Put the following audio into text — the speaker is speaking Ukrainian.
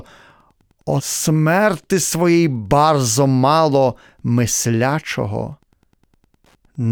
О смерти своїй барзо мало мислячого,